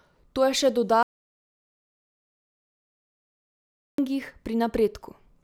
To je še dodatna treningih pri napredku.